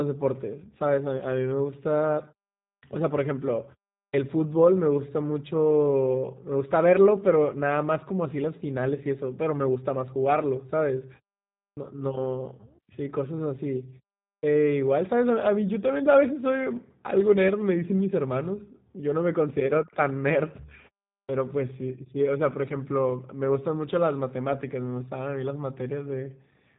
los deportes, ¿sabes? A, a mí me gusta, o sea, por ejemplo, el fútbol me gusta mucho, me gusta verlo, pero nada más como así las finales y eso, pero me gusta más jugarlo, ¿sabes? No, no, sí, cosas así. Eh, igual, ¿sabes? A, a mí yo también a veces soy algo nerd, me dicen mis hermanos. Yo no me considero tan nerd. Pero pues sí, sí, o sea, por ejemplo, me gustan mucho las matemáticas, me gustaban a mí las materias de